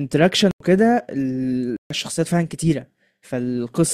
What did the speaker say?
انتراكشن وكده ال- الشخصيات فعلا كتيرة فالقصة